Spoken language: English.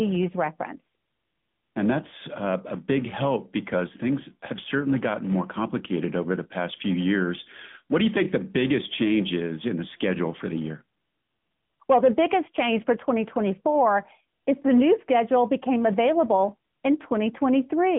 to use reference. And that's uh, a big help because things have certainly gotten more complicated over the past few years. What do you think the biggest change is in the schedule for the year? Well, the biggest change for 2024 is the new schedule became available in 2023.